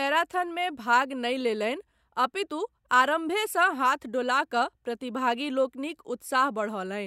मैराथनमे भाग नहि लेलनि अपितु आरम्भेसँ हाथ डोला कऽ प्रतिभागी लोकनिक उत्साह बढ़ौलनि।